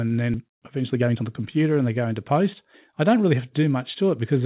And then eventually go into the computer and they go into post, I don't really have to do much to it because